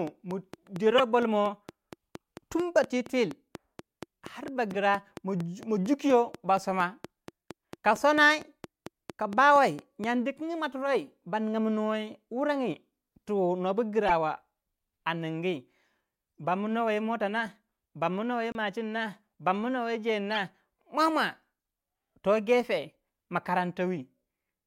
dero boimo tun bakir kitin tubacicila har ba gra ma jukyo sa soma ha sonoi ka bawou nyan di kingi ba wai ba ningomnuwe wurongi tu nobu grwa aningyi ange bammunowei yi mota na, bammunowei yi machine na bamuno wei yi jendi nah to gepe makarantane